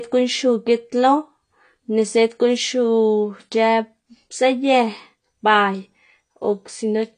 guꞌn xiu git lo, nizëd guꞌn xiu ic̲h̲ë pzaꞌyë, bay o sino